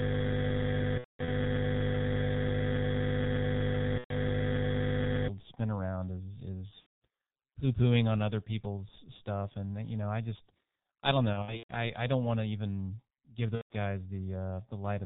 world spin around is is poo pooing on other people's stuff. And, you know, I just, I don't know. I, I, I don't want to even give those guys the, uh, the light